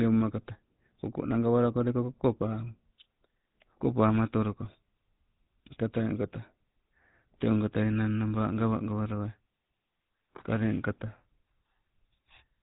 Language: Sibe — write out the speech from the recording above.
buma kata, kokona gawalako lekoo kokopawai. Kokopama otoloko, teketai kata, tee okata enang nabaa gawa gawa lawai, kaleng kata